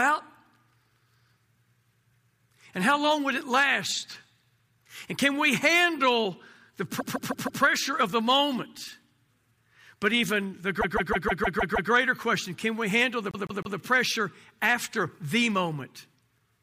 about? And how long would it last? And can we handle the pressure of the moment? But even the greater question can we handle the pressure after the moment?